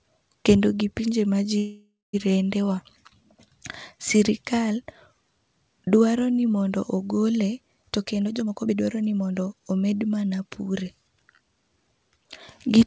kendo gi pinje ma jirende wa. Sirkal dwaro ni mondo ogole to kendo jo moko be dwaro ni omed mana pure. Gi